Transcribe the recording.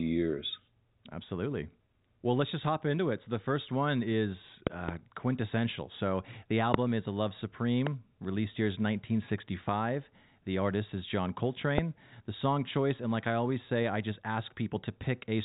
years. Absolutely. Well, let's just hop into it. So the first one is uh, quintessential. So the album is A Love Supreme, released years 1965. The artist is John Coltrane. The song choice, and like I always say, I just ask people to pick a